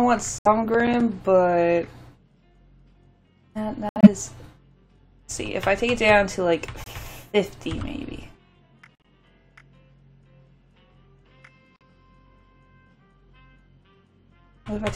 want grim, but that that is. see, if I take it down to like fifty, maybe. What if I